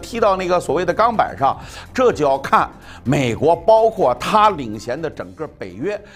踢到那个所谓的钢板上，这就要看美国包括。他领衔的整个北约